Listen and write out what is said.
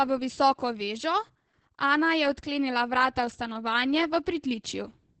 v visoko vežo, Ana je odklenila vrata v stanovanje v pritličju.